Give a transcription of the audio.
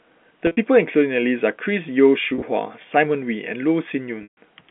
the people included in the list are Chris Yeo Siew Hua Simon Wee and Loh Sin Yun